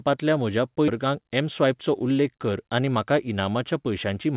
व्हॉट्सअॅपांतल्या म्हज्या पयल्या संपर्कांक एमस्वायपचो उल्लेख कर आनी म्हाका इनामाच्या पयशांची